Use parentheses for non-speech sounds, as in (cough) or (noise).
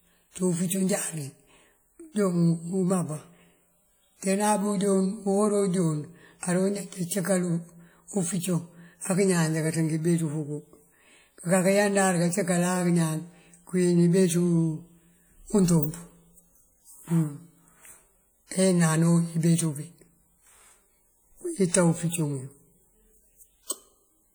ţí uficoŋ jáarënţí ţul ţí unjoon umanban. Teena (hesitation) uhora unjoon ajoonc aru já këncinkal uficoŋ ankëñan já kanţënki ubeţi ufúkú. Kakan yandar kancëkala ankëñan këwín ibeţ untúmp, (hesitation) enam ibeţ umpí unjita ufúcú.